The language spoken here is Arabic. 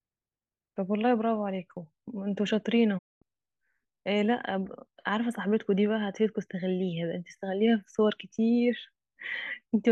طب والله برافو عليكم انتوا شاطرين اهو إيه لا ب- عارفه صاحبتكم دي بقى هتفيدكم استغليها بقى انت استغليها في صور كتير انت